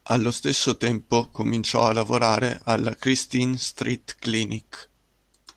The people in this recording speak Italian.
Allo stesso tempo cominciò a lavorare alla Christine Street Clinic.